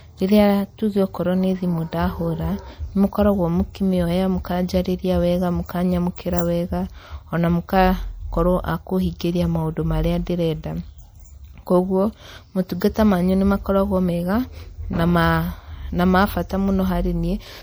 Rĩrĩa tuge okorwo nĩ thimũ ndahũra, nĩ mũkoragwo mũkĩmĩoya, mũkanjarĩria wega, mũkanyamũkĩra wega, ona mũkakorwo a kũhingĩria maũndũ marĩa ndĩrenda. Kũguo, motungata manyu nĩ makoragwo mega, na ma na ma bata mũno harĩ niĩ,